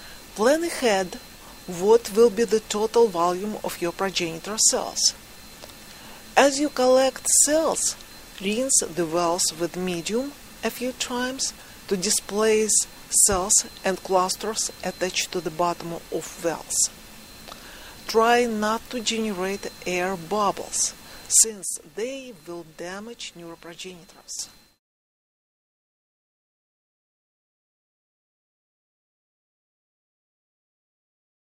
Plan ahead what will be the total volume of your progenitor cells. As you collect cells, rinse the wells with medium a few times to displace cells and clusters attached to the bottom of wells. Try not to generate air bubbles, since they will damage neuroprogenitors.